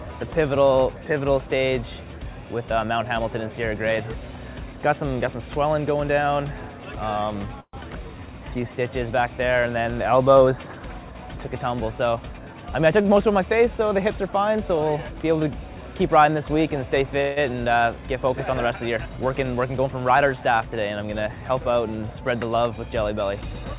the pivotal pivotal stage with uh, Mount Hamilton and Sierra Grade. Got some got some swelling going down, um, a few stitches back there, and then the elbows took a tumble. So I mean, I took most of my face, so the hips are fine, so we'll be able to keep riding this week and stay fit and uh, get focused on the rest of the year. Working, working, going from rider to staff today, and I'm gonna help out and spread the love with Jelly Belly.